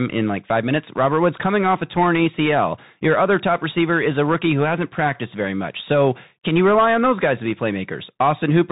in like five minutes. Robert Woods coming off a torn ACL. Your other top receiver is a rookie who hasn't practiced very much. So can you rely on those guys to be playmakers? Austin Hooper,